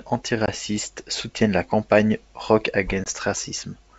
antiracistes soutiennent la campagne Rock Against Racism.